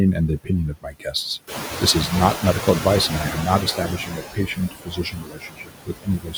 and the opinion of my guests. This is not medical advice, and I am not establishing a patient physician relationship with any